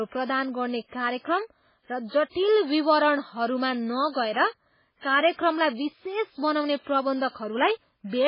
प्रदान गर्ने कार्यक्रम र जटिल विवरणहरूमा नगएर कार्यक्रमलाई विशेष बनाउँने प्रबन्धकहरूलाई